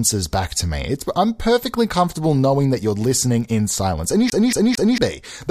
back to me. It's, I'm perfectly comfortable knowing that you're listening in silence, and you be.